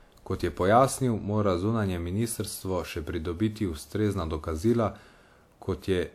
Kot je pojasnil, mora zunanje ministrstvo še pridobiti ustrezna dokazila, kot je